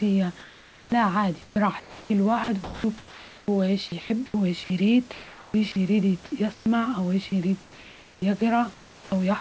أساسية لا عادي براح كل واحد ويشوف هو إيش يحب هو إيش يريد وايش يريد يسمع او ايش يريد يقرا أو